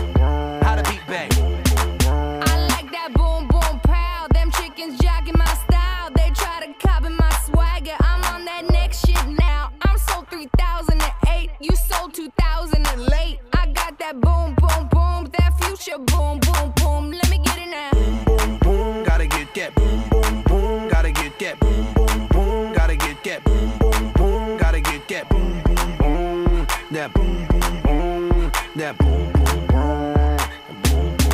boom. How to beat bang. I like that boom boom pow. Them chickens jacking my style. They try to copy my swagger. I'm on that next shit now. I'm sold 3008. You sold 2000 and late. I got that boom boom boom. That future boom boom. That boom, boom, boom, boom, boom,